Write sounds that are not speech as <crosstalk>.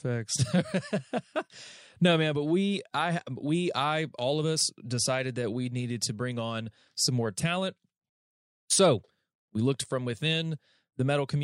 effects. <laughs> no, man, but we, I, we, I, all of us decided that we needed to bring on some more talent. So we looked from within the metal